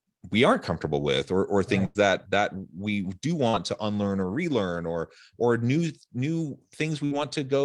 we aren't comfortable with or or things that that we do want to unlearn or relearn or or new new things we want to go